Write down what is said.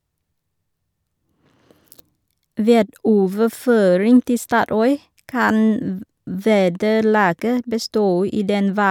Ved overføring til Statoil kan vederlaget bestå i den